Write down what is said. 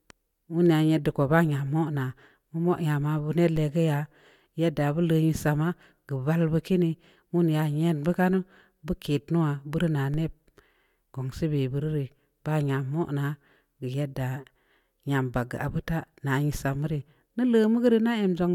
wanna yat to kuba ya muna wu ya ma bu nun le gue ya yadda mu le kii samma val wa kii nii wuno ya yon bu ka nu bukki nuwa burnə ne kun sii bə bure ba ya una'a yadda yam pak abuta naye sammure lel le mugue re na ii